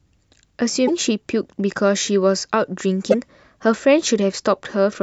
assuming she puked because she was out drinking her friend should have stopped her